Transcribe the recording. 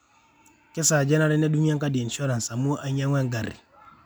kesaaja enare nedungi enkadi e insurance amu ainyangua enkari